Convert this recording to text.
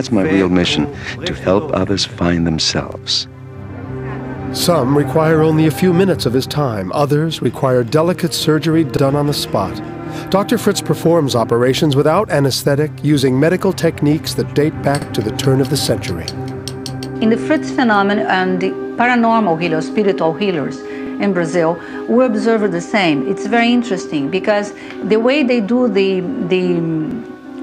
That's my real mission, to help others find themselves. Some require only a few minutes of his time. Others require delicate surgery done on the spot. Dr. Fritz performs operations without anesthetic using medical techniques that date back to the turn of the century. In the Fritz phenomenon, and the paranormal healers, spiritual healers in Brazil, we observe the same. It's very interesting because the way they do the, the,